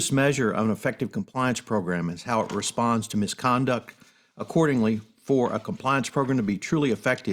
measure of an effective compliance program is how it responds to misconduct. Accordingly, for a compliance program to be truly effective,